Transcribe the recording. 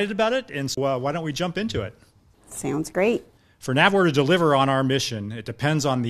about it. And so uh, why don't we jump into it? Sounds great. For Navwar to deliver on our mission, it depends on the